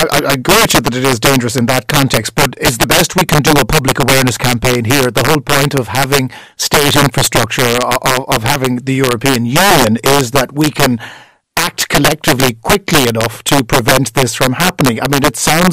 I, I, agree with you that it is dangerous in that context, but is the best we can do a public awareness campaign here? The whole point of having state infrastructure, of, of having the European Union, is that we can act collectively quickly enough to prevent this from happening. I mean, it sounds